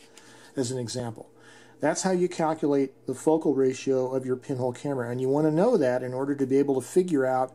as an example. That's how you calculate the focal ratio of your pinhole camera, and you want to know that in order to be able to figure out